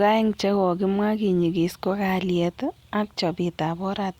aeng chekokimwa kinyikis ko kalyet ak chobet ab